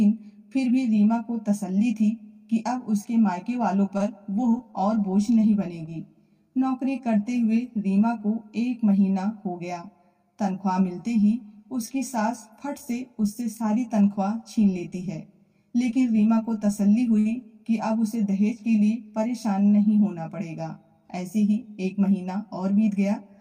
फिर भी रीमा को तसल्ली थी कि अब उसके मायके वालों पर वो और बोझ नहीं बनेगी नौकरी करते हुए रीमा को एक महीना हो गया तनख्वाह मिलते ही उसकी सास फट से उससे सारी तनख्वाह छीन लेती है लेकिन रीमा को तसल्ली हुई कि अब उसे दहेज के लिए परेशान नहीं होना पड़ेगा ऐसे ही एक महीना और बीत गया